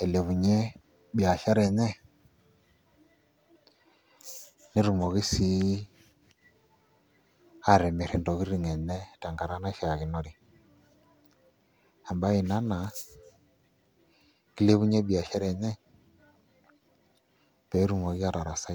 ailepunyie biashara enye netumoki sii atimirr ntokitin enye tenkata naishiakinore embaye ina naa kilepunyie biashara enye pee etumoki aatarasai